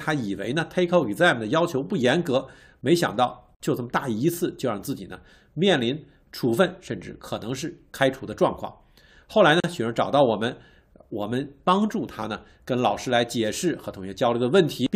他以为呢，take a exam 的要求不严格，没想到就这么大一次就让自己呢面临处分，甚至可能是开除的状况。后来呢，学生找到我们，我们帮助他呢跟老师来解释和同学交流的问题，